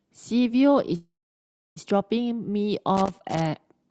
Silvio is dropping me off at